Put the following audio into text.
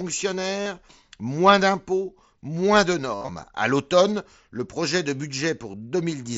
fonctionnaires, moins d'impôts, moins de normes. À l'automne, le projet de budget pour 2019